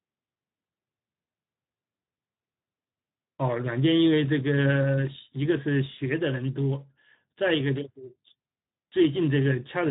哦，软件因为这个一个是学的人多。再一个就是最近这个